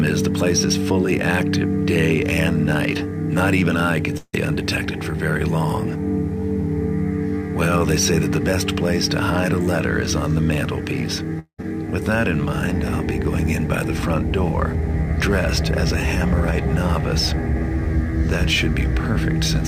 is, the place is fully active day and night. Not even I could stay undetected for very long. Well, they say that the best place to hide a letter is on the mantelpiece. With that in mind, I'll be going in by the front door dressed as a Hammerite novice. That should be perfect since